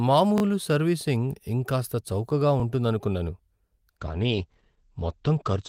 మామూలు సర్వీసింగ్ ఇంకాస్త చౌకగా ఉంటుందనుకున్నాను, కానీ మొత్తం ఖర్చు